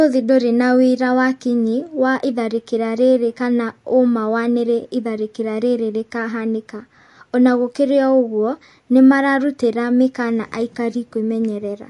ndũrĩ na wĩira wa kinyi wa itharĩkĩra rĩrĩ kana ũma wa nĩrĩ itharĩkĩra rĩrĩ rĩkahanika," Ona gũkĩrĩ ũguo, nĩmararutĩra mĩkana aikari kwĩmenyerera